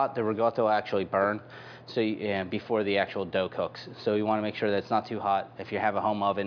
the ricotta will actually burn so you, before the actual dough cooks. So you want to make sure that it's not too hot. If you have a home oven,